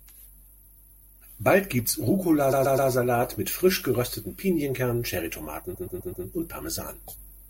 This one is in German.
Bald gibt's Rucola-Salat mit frisch gerösteten Pinienkernen, Cherry-Tomaten und Parmesan.